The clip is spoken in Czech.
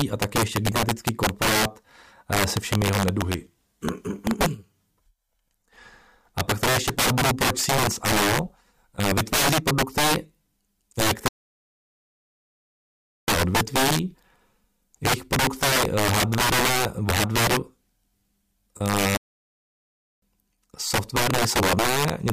a taky ještě gigantický korporát eh, se všemi jeho neduhy. A pak tady ještě pár bodů, proč Siemens ano, eh, vytváří produkty, eh, které celé odvětví. Jejich produkty eh, hardwareové, nebo hardware, software, nejsou levné,